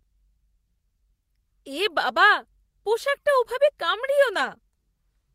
এ বাবা, পোশাকটা ওভাবে কামড়িয়ো না।